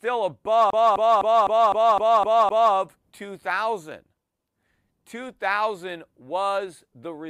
still above 2,000. 2,000 was the